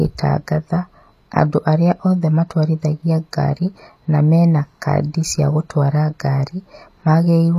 gĩgĩtangatha, andũ arĩa othe matwarithagia ngari na mena kandi cia gũtwara ngari, magĩrĩirwo